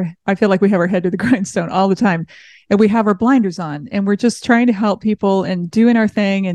i feel like we have our head to the grindstone all the time and we have our blinders on and we're just trying to help people and doing our thing